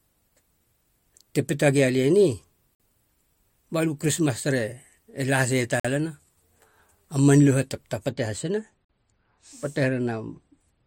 te pita gia lie ni, baliu krismas tare lasei talana a man liho e taptapate hasina. Bate here na,